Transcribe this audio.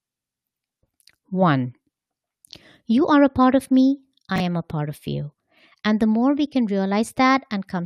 1. You are a part of me, I am a part of you. And the more we can realize that and come